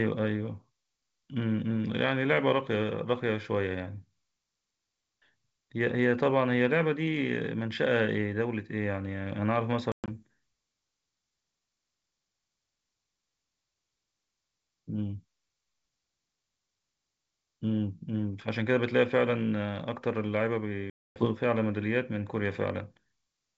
أيوه أيوه امم يعني لعبة راقية راقية شوية يعني هي هي طبعا هي اللعبة دي منشأة ايه دولة ايه يعني انا اعرف مثلا امم امم امم فعشان كده بتلاقي فعلا آه، اكتر اللعيبة بي- فعلا ميداليات من كوريا فعلا